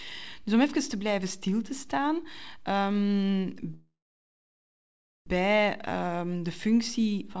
Dus om even te blijven stil te staan ehm, bij ehm, de functie van